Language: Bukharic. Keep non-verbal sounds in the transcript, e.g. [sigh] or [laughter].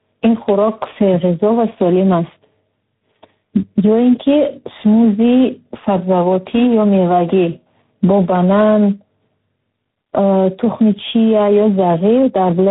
Ин хӯрок серғизо ва солим аст. Ё ин ки смусии сабзавотӣ ё мевагӣ бо банан [hesitation] тухми чия ё зағир дар